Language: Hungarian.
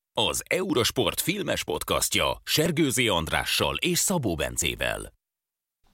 Az Eurosport filmes podcastja Sergőzi Andrással és Szabó Bencével.